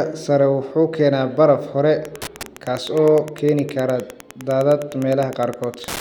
sare wuxuu keenaa baraf hore, kaas oo keeni kara daadad meelaha qaarkood.